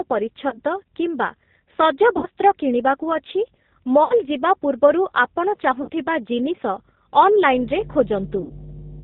ପରିଚ୍ଛଦ କିମ୍ବା ସଜବସ୍ତ୍ର କିଣିବାକୁ ଅଛି, ମଲ୍ ଯିବା ପୂର୍ବରୁ ଆପଣ ଚାହୁଁଥିବା ଜିନିଷ ଅନଲାଇନ୍‌ରେ ଖୋଜନ୍ତୁ